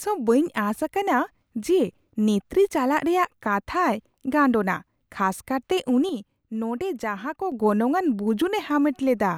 ᱵᱟᱹᱧ ᱟᱸᱥ ᱟᱠᱟᱱᱟ ᱡᱮ ᱱᱮᱛᱨᱤ ᱪᱟᱞᱟᱜ ᱨᱮᱭᱟᱜ ᱠᱟᱛᱷᱟᱭ ᱜᱟᱱᱰᱳᱱᱟ, ᱠᱷᱟᱥ ᱠᱟᱨᱛᱮ ᱩᱱᱤ ᱱᱚᱸᱰᱮ ᱡᱟᱦᱟᱸ ᱠᱚ ᱜᱚᱱᱚᱝᱟᱱ ᱵᱩᱡᱩᱱᱮ ᱦᱟᱢᱮᱴ ᱞᱮᱫᱟ ᱾